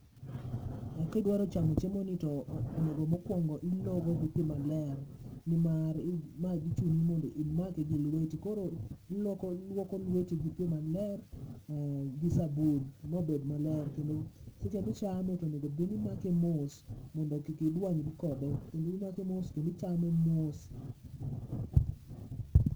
E kidwaro chamo chiemo ni to onego mokwongo ilogo gi pi maler, nimar ma dhi chuni mondo imake gi lweti. Koro ilwoko, ilwoko lweti gi pi maler gi sabun mobed maler. Kendo seche michame tonegobedni imake mos mondo kik idwanyri kode. Kendo imake mos, kendi chame mos.